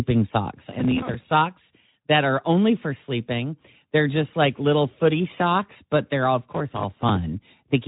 socks. And these are socks that are only for sleeping. They're just like little footy socks, but they're all, of course all fun. I think